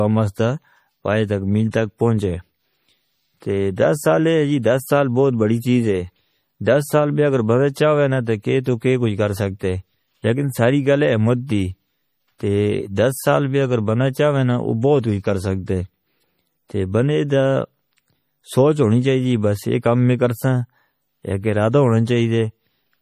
کم استا پائے تکمیل تک پہنچے۔ دس سال ہے جی دس سال بہت بڑی چیز ہے۔ دس سال بھی اگر بھگت چاہو ہے نا تے کے تو کے کچھ کر سکتے لیکن ساری گال ہے احمت دی تے دس سال بھی اگر بنہ چاہو ہے نا وہ بہت کچھ کر سکتے تے بنے دا سوچ ہونی چاہی دی۔ بس ایک کم میں کرسن ایک ارادہ ہونی چاہی دے